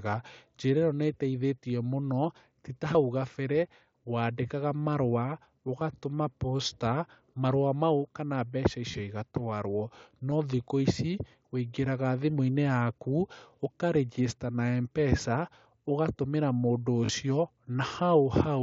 njĩra ĩyo nĩ ĩteithĩtie mũno, ti ta hau gabere, wandĩkaga marũa, ũgatũma Posta, marũa mau kana mbeca icio igatwarwo. No thikũ ici ũingĩraga thimũ-inĩ yaku, ũkarĩjĩsta na M-Pesa, ũgatũmĩra mũndũ ũcio, na hau hau,